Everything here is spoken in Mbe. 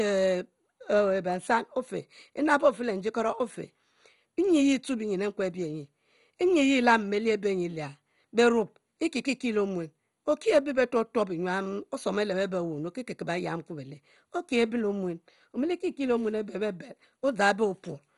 le bensan ofe nyi ye e'tye binyin enkue abie nyi, nyi ye lamo belue abenyi e'lia beruob e'kikikie le omuen, betuobo nyuam osuong beleb abe owumi kike kebe yiamkue bele, okiehe le omuen, omilikike bebebel odzang be opuor,